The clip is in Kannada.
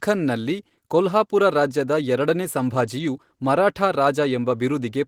ದಖ್ಖನ್ ನಲ್ಲಿ, ಕೊಲ್ಹಾಪುರ ರಾಜ್ಯದ ಎರಡನೆ ಸಂಭಾಜಿಯು ಮರಾಠಾ ರಾಜ ಎಂಬ ಬಿರುದಿಗೆ